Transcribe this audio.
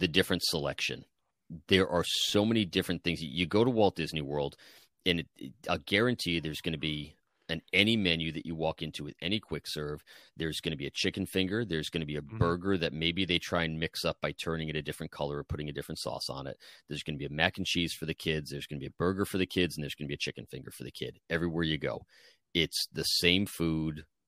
different selection. There are so many different things. You go to Walt Disney World, and it, it, I guarantee you there's going to be an any menu that you walk into with any quick serve. There's going to be a chicken finger. There's going to be a mm-hmm. burger that maybe they try and mix up by turning it a different color or putting a different sauce on it. There's going to be a mac and cheese for the kids. There's going to be a burger for the kids, and there's going to be a chicken finger for the kid everywhere you go. It's the same food